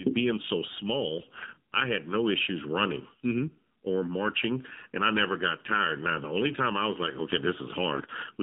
being so small. I had no issues running. Mm-hmm or marching, and I never got tired. Now, the only time I was like, okay, this is hard, was